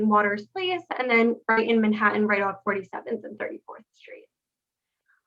in Waters Place, and then right in Manhattan, right off 47th and 34th